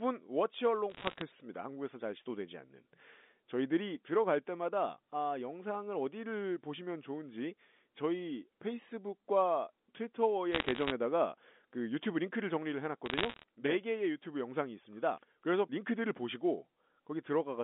워치얼롱 팟캐스트입니다. 한국에서 잘 시도되지 않는 저희들이 들어갈 때마다 아, 영상을 어디를 보시면 좋은지 저희 페이스북과 트위터의 계정에다가 그 유튜브 링크를 정리를 해놨거든요. 네, 네. 개의 유튜브 영상이 있습니다. 그래서 링크들을 보시고 거기 들어가가지고